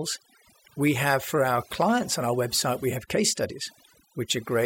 We have for our clients on our website, we have case studies which are great.